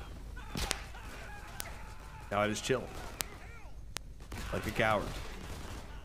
Now I just chill. Like a coward.